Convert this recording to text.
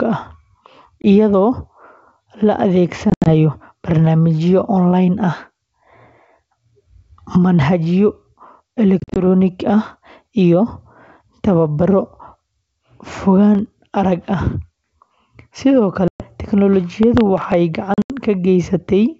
ah, iyadoo la adeegsanayo barnaamijyo online ah, manhajyo elektaroonig ah, iyo tababaro fogaan arag ah. Sidoo kale, teknoolajiyaddu waxay gacan ka geysatay